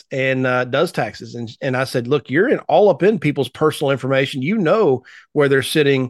and uh, does taxes. And, and I said, look, you're in all up in people's personal information. You know where they're sitting